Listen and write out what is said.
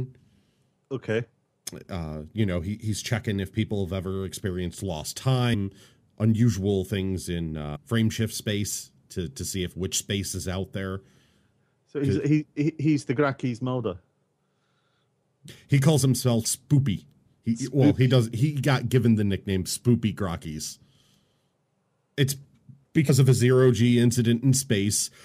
Okay. Uh, you know, he, he's checking if people have ever experienced lost time, unusual things in uh, frame shift space to, to see if witch space is out there. So he's, he, he's the Grakis Mulder. He calls himself Spoopy. He, Well, he does. He got given the nickname Spoopy Grockies. It's because of a zero G incident in space,